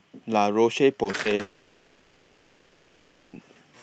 La Roche Porsay